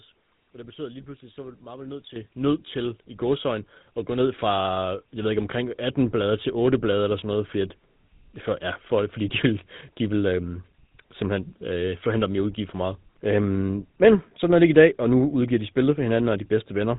også. Og det betød, at lige pludselig så var Marvel nødt til, nødt til i gåsøjen, at gå ned fra, jeg ved ikke, omkring 18 blade til 8 blade eller sådan noget, fordi, at, for, ja, for, fordi de ville, de ville øh, simpelthen øh, forhindre dem i at udgive for meget. Øhm, men sådan er det ikke i dag, og nu udgiver de spillet for hinanden og de bedste venner,